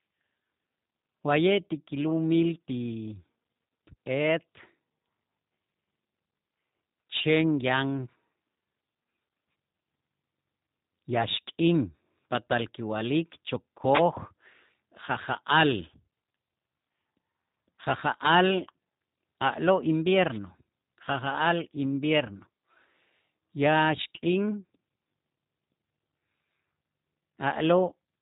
Wa'ye' ti kilumil ti P'eet chen yan yaxk'in patal kiwa'lik chokoj ja'ja'al, ya'ja'al a'lo' inierno ja'ja'al invierno, yaxk'in a'lo'